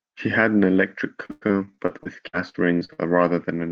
She had an electric cooker, but with gas rings rather than an